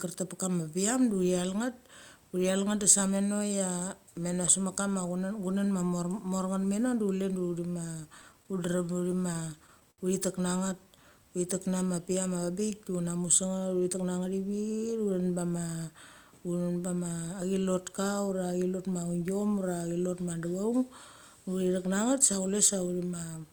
kertip pe kama vicham du thi that nget, uthi thal nget de samano ia mano semek kama gungng ma mork nget mano du chule du thi ma utdrem uthima uthi tek na nget. Uthi tek nama pecham a vengbik de ut namu se nget uthi tek nget ivi, ivi, ivi uthen bama uthen bama chilotka ura chilot ma uniom, ura chilot ma deveung uthithek na nget sa chule sa uthi ma,